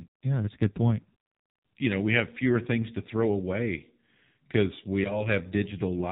yeah that's a good point you know we have fewer things to throw away because we have digital